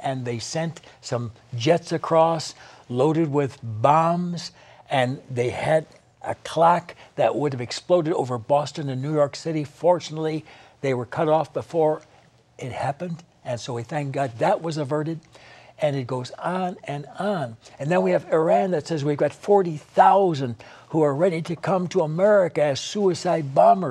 and they sent some jets across loaded with bombs, and they had a clock that would have exploded over Boston and New York City. Fortunately, they were cut off before it happened, and so we thank God that was averted and it goes on and on. And then we have Iran that says we've got 40,000 who are ready to come to America as suicide bombers.